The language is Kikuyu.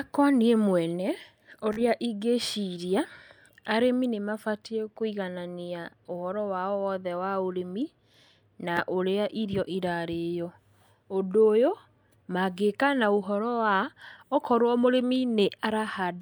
Hakwa niĩ mwene, ũrĩa ingĩciria, arĩmi nĩmabatiĩ kũiganania ũhoro wao wothe wa ũrĩmi, na ũrĩa irio irarĩo, ũndũ ũyũ, mangĩka na ũhoro wa, okorwo mũrĩmi nĩ arahanda